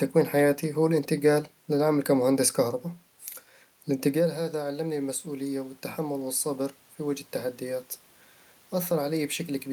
تكوين حياتي هو الانتقال للعمل كمهندس كهربا الانتقال هذا علمني المسؤولية والتحمل والصبر في وجه التحديات أثر عليّ بشكل